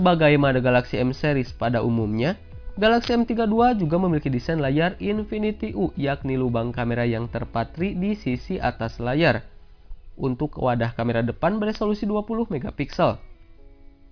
Sebagaimana Galaxy M series pada umumnya, Galaxy M32 juga memiliki desain layar Infinity U yakni lubang kamera yang terpatri di sisi atas layar. Untuk wadah kamera depan beresolusi 20 megapiksel